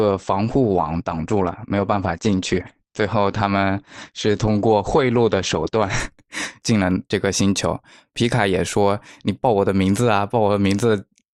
防护网挡住了，没有办法进去。最后，他们是通过贿赂的手段 进了这个星球。皮卡也说：“你报我的名字啊，报我的名字，